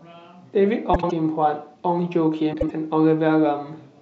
David Ong Kim Huat Ong Tjoe Kim and Olivia Lum